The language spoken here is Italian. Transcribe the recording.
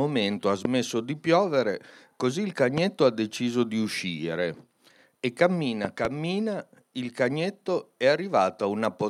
momento ha smesso di piovere, così il cagnetto ha deciso di uscire. E cammina, cammina, il cagnetto è arrivato a una